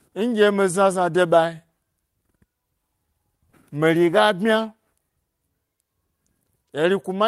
nɗye mi znazna de ɓae miri ga bmya eri kuma